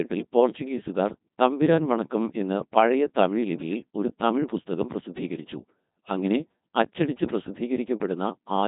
പോർച്ചുഗീസുകാർ 'തമ്പിരാൻ വണക്കം' എന്ന് പഴയ തമിഴ് ലിപിയിൽ ഒരു തമിഴ് പുസ്തകം പ്രസിദ്ധീകരിച്ചു, അങ്ങനെ അച്ചടിച്ച് പ്രസിദ്ധീകരിക്കപ്പെടുന്ന